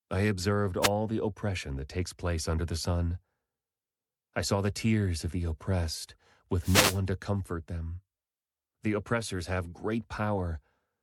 I observed all the oppression that takes place under the sun. I saw the tears of the oppressed, with no one to comfort them. The oppressors have great power,